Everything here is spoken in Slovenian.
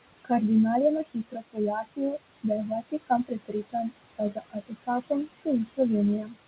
Kardinal je na hitro pojasnil, da je Vatikan prepričan, da za atentatom stoji Slovenija.